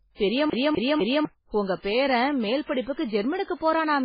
பெரியம்மா, உங்க பேரன் மேல் படிப்புக்கு ஜெர்மனுக்கு போறானாமே...